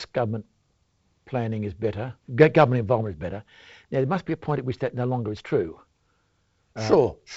government planning is better, government involvement is better. Now there must be a point at which that no longer is true. Uh, sure, sure.